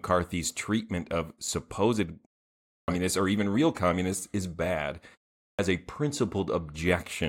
McCarthy's treatment of supposed communists right. or even real communists is bad. He has a principled objection